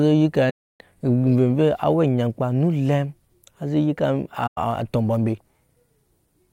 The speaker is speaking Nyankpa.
yike anit amve vei awɛ anyamka nu elem a ze yike a tɔmbɔ mbe